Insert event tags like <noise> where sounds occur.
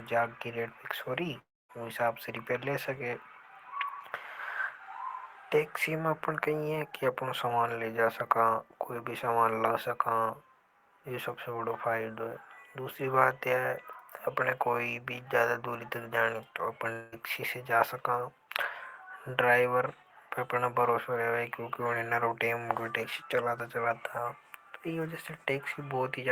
जाग की rate fix हो री उन हिसाब से रुपया ले सके। <noise> टेक्सी में अपन कई है अपनो सामान ले जा सका कोई भी सामान ला सका यो सबसे बड़ों फायदों है। दूसरी बात या है अपन है कोई भी ज्यादा दूरी तक जानी तो टैक्सी से जा सका ड्राइवर पे अपन परोसे रेवे क्यों की नारों टैम हो गयो टैक्सी चलाता।